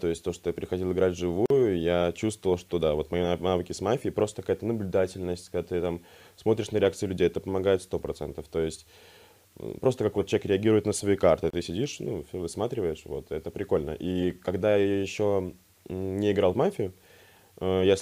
то есть то, что я приходил играть живую, я чувствовал, что да, вот мои навыки с мафией, просто какая-то наблюдательность, когда ты там смотришь на реакции людей, это помогает 100%, то есть просто как вот человек реагирует на свои карты, ты сидишь, ну, высматриваешь, вот, это прикольно. И когда я еще не играл в мафию, э, я